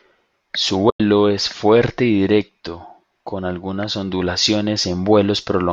Su vuelo es fuerte y directo con algunas ondulaciones en vuelos